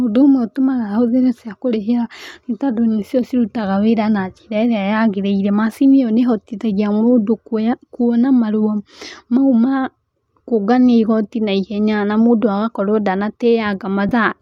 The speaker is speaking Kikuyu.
ũndũ ũmwe ũtũmaga hũthĩre cia kũrĩhĩra nĩ tondũ nĩcio cĩrũtaga wĩra na njĩra ĩrĩa yagĩrĩire macini ĩyo nĩ ĩhotithagia mũndũ kũona marũa mau ma kũngania igoti na ihenya na mũndũ agakorwo ndanateanga mathaa